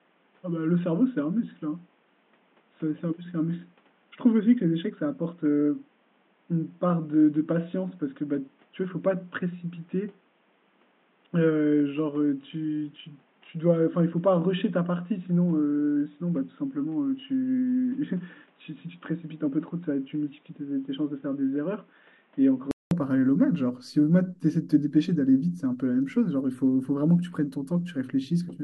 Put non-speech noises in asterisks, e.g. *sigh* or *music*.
Ah bah, le cerveau, c'est un muscle. hein. C'est c'est un muscle, un muscle. Je trouve aussi que les échecs, ça apporte euh, une part de, de patience parce que bah, tu vois, il faut pas te précipiter. Euh, genre, euh, tu, tu, tu dois, enfin, il faut pas rusher ta partie, sinon, euh, sinon bah, tout simplement, euh, tu, *laughs* tu- si tu te précipites un peu trop, t'as- tu multiplies tes, tes chances de faire des erreurs. Et encore une fois, parallèle au maths, genre, si au maths, tu essaies de te dépêcher d'aller vite, c'est un peu la même chose. Genre, il faut, faut vraiment que tu prennes ton temps, que tu réfléchisses, que tu